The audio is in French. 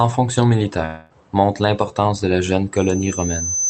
fonction militaire, montre l'importance de la jeune colonie romaine.